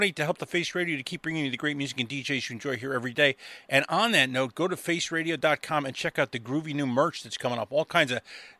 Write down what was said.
to help The Face Radio to keep bringing you the great music and DJs you enjoy here every day. And on that note, go to faceradio.com and check out the groovy new merch that's coming up. All kinds of